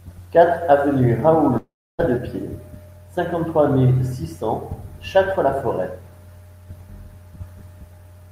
quatre avenue Raoul Vadepied, cinquante-trois mille six cents Châtres-la-Forêt